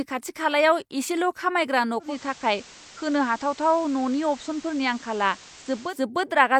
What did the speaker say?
खाथि खालायाव एसेल' खामायग्रा नखरफोरनि थाखाय होनो हाथावथाव न'नि अप्शनफोरनि आंखाला जोबोद रागा